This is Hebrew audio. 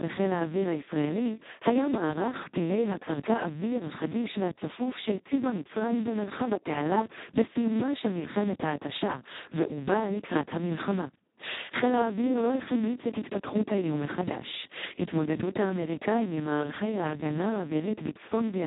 לחיל האוויר הישראלי, היה מערך טילי הקרקע אוויר החדיש והצפוף שהציבה מצרים במרחב התעלה בסיומה של מלחמת ההתשה, בא לקראת המלחמה. חיל האוויר לא החמיץ את התפתחות האיום מחדש. התמודדות האמריקאים עם מערכי ההגנה האווירית בצפון